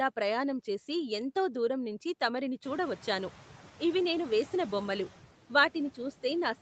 ప్రయాణంచేసి ఎంతో దూరంనుంచి తమరిని చూడవచ్చాను, ఇవి నేను వేసిన బొమ్మలు, వాటిని చూస్తే నా